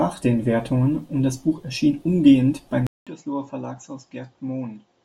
den Wertungen und das Buch erschien umgehend beim Gütersloher Verlagshaus Gerd Mohn.